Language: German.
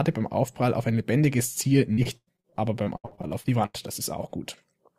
beim Aufprall auf ein lebendiges Ziel, nicht aber beim Aufprall auf die Wand. Das ist auch gut.